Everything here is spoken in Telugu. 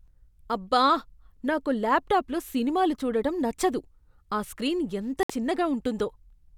అబ్బా. నాకు ల్యాప్టాప్లో సినిమాలు చూడటం నచ్చదు. ఆ స్క్రీన్ ఎంత చిన్నగా ఉంటుందో.